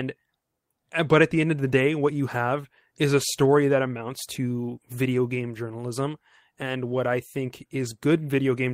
eh, but at the end of the day, what you have is a story that amounts to video game journalism and what I think is good video game